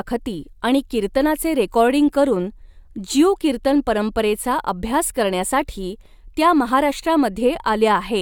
मुलाखती आणि कीर्तनाचे रेकॉर्डिंग करून ज्यू कीर्तन परंपरेचा अभ्यास करण्यासाठी त्या महाराष्ट्रामध्ये आल्या आहेत.